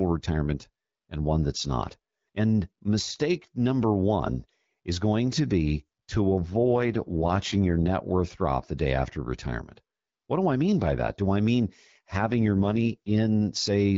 retirement and one that's not. And mistake number one is going to be to avoid watching your net worth drop the day after retirement. What do I mean by that? Do I mean having your money in, say,